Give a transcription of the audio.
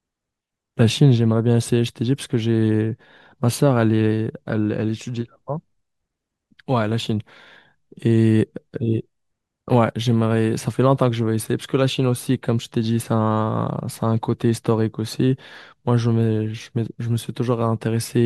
la Chine, j'aimerais bien essayer, je t'ai dit, parce que j'ai... Ma sœur, elle est, elle, elle étudie là-bas. Ouais, la Chine. Et, et Ouais, j'aimerais. Ça fait longtemps que je veux essayer. Parce que la Chine aussi, comme je t'ai dit, ça a un, ça a un côté historique aussi. Moi, je me, je me, je me suis toujours intéressé